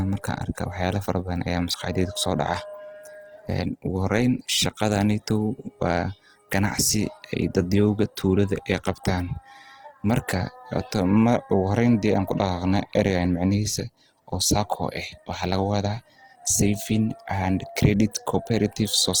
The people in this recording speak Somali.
markan arko wax yaa fara badan aya maskaxdeda kusodaca, een oguxoreyn in shagadaneyto wa ganacsi dadyoyinka tulada ay qabtan, marka oguxoreyn an kudagagno, macnixisa sacco eh waxa lagawada saving and credit cooperative